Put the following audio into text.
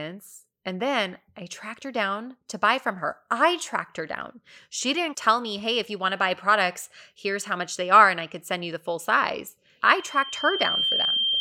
And then I tracked her down to buy from her. I tracked her down. She didn't tell me, hey, if you want to buy products, here's how much they are, and I could send you the full size. I tracked her down for them.